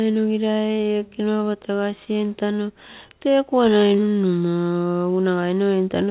kuanainogirai ekenua patagasi entano tee kuanai nunnumoo, egu nagaimo entano